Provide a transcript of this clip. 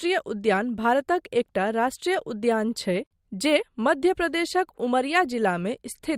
उद्यान भारतक एकटा राष्ट्रीय उद्यान छै जे मध्य प्रदेशक उमरिया जिलामे स्थित